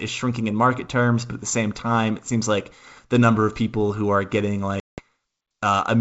is shrinking in market terms. But at the same time, it seems like the number of people who are getting like uh, a